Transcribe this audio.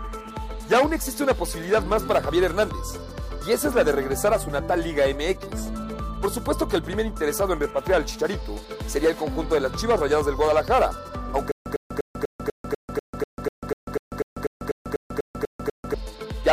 Y aún existe una posibilidad más para Javier Hernández, y esa es la de regresar a su natal Liga MX. Por supuesto que el primer interesado en repatriar al Chicharito sería el conjunto de las Chivas Rayadas del Guadalajara, aunque Ya